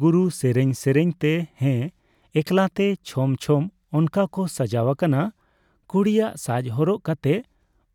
ᱜᱩᱨᱩ ᱥᱮᱨᱮᱧ ᱥᱮᱨᱮᱧᱛᱮ ᱦᱮᱸ ᱮᱠᱟᱞᱛᱮ ᱪᱷᱚᱢ-ᱪᱷᱚᱢ ᱚᱱᱠᱟ ᱠᱚ ᱥᱟᱡᱟᱣ ᱠᱟᱱᱟ ᱠᱩᱲᱤᱭᱟᱜ ᱥᱟᱡᱽ ᱦᱚᱨᱚᱜ ᱠᱟᱛᱮᱜ